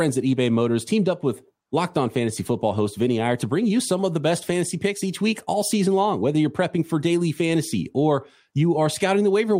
friends at eBay Motors teamed up with Locked On Fantasy Football host Vinny Iyer to bring you some of the best fantasy picks each week, all season long. Whether you're prepping for daily fantasy or you are scouting the waiver